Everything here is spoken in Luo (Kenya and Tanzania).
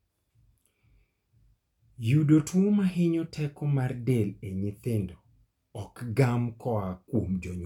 Yudo tuo mahinyo teko mar del e nyithindo ok gam koa kuom